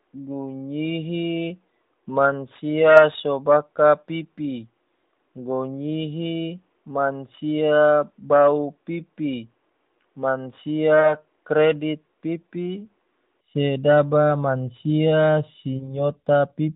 gunyihi mansia sobaka pipi, gunyihi mansia bau pipi, mansia kredit pipi, sedaba mansia sinyota